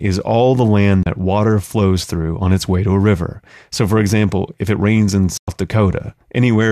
is all the land that water flows through on its way to a river. So, for example, if it rains in South Dakota, anywhere